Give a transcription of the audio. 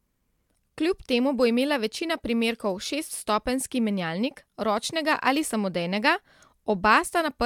Kljub temu bo imela večina primerkov šeststopenjski menjalnik, ročnega ali samodejnega, oba sta na